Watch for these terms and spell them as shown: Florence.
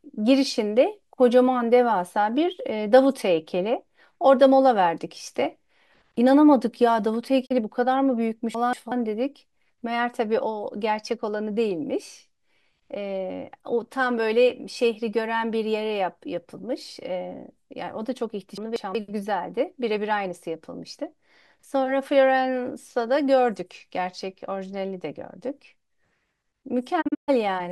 girişinde kocaman devasa bir eee, Davut heykeli. Orada mola verdik işte. İnanamadık ya Davut heykeli bu kadar mı büyükmüş falan dedik. Meğer tabii o gerçek olanı değilmiş. Ee, o tam böyle şehri gören bir yere yap, yapılmış. Ee, yani o da çok ihtişamlı ve güzeldi. Birebir aynısı yapılmıştı. Sonra Florence'da da gördük. Gerçek orijinali de gördük. Mükemmel yani.